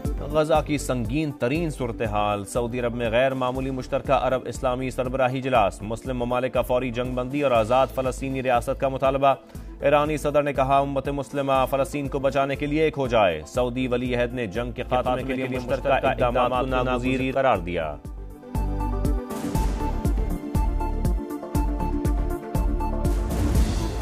गजा की संगीन तरीन सूरत हाल सऊदी अरब में गैर मामूली मुश्तर अरब इस्लामी सरबराही इजलास मुस्लिम ममालिक का फौरी जंग बंदी और आज़ाद फ़लस्तनी रियासत का मुतालबा ईरानी सदर ने कहा उम्मत मुस्लिम फ़लस्तीन को बचाने के लिए एक हो जाए सऊदी वली अहद ने जंग के खात्मे के लिए मुश्तर इकदाम को नागजीर करार दिया